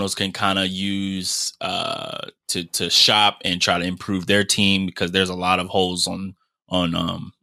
can kind of use uh, to to shop and try to improve their team because there's a lot of holes on on um,